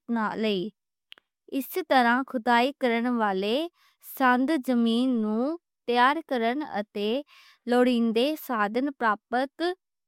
لئی۔ اس طرح خدائی کرن والی سانڈھا تے، میں اوتھے آلے تے اینے تے لوڑیں تھے سادھن پرابت